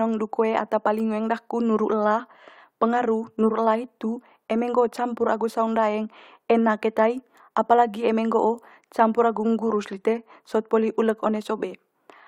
du koe ata paling ngoeng daku nuru ela pengaru nuru ela hitu eme nggo campur agu saung ndaeng enak keta i apalagi eme nggo'o campur agu nggurus lite sot poli ulek one cobe.